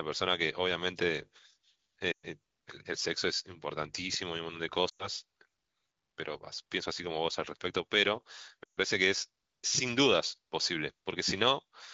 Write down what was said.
persona que obviamente eh, el, el sexo es importantísimo y un montón de cosas, pero as- pienso así como vos al respecto, pero me parece que es sin dudas posible, porque si no,